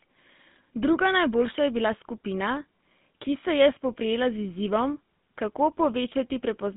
Druga najboljša je bila skupina, ki se je spoprijela z izzivom, kako povečati